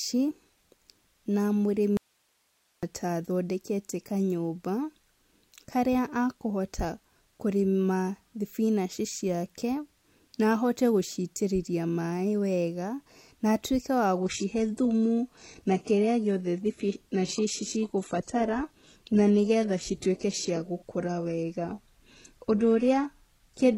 na mũrĩmi ta athondekete ka nyũmba karĩa akũhota kũrĩma thibinaci ciake na ahote gũcitĩrĩria maĩ wega na atuĩke wa gũcihe thumu na kĩrĩa gĩothe thibinaci ici ciothe cigũbatara, na nĩgetha cituĩke cia gũkura wega. Ũndũ ũrĩa kĩndũ